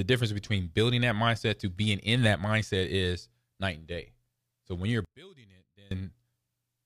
difference between building that mindset to being in that mindset is night and day. So when you're building it, then